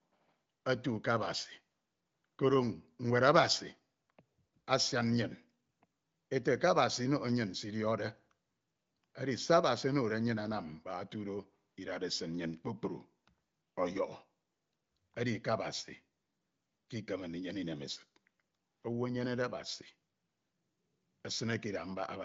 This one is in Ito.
otuke Abasi, Koro nwed Abasid nsian nnyim ete ke Abasi inoho nnyin si idiọkde, edi se Abasi onode nnyin edi mak otudo idaresid kpukpru ọyọkhọ, edi ke Abasi ke ikeme ndinyene inemesid owu enyenede Abasi esine ke idak mba